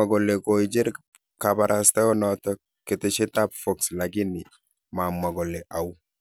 kole koicher kabarastaenoto ketesyetab Fox lakini mamwo kole au